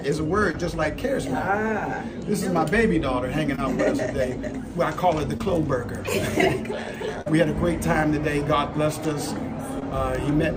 is a word just like charismatic. Ah. This is my baby daughter hanging out with us today. I call it the Kloberger. we had a great time today. God blessed us. Uh, he met